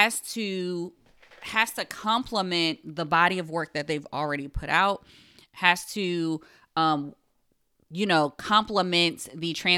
to has to complement the body of work that they've already put out, has to um, you know, complement the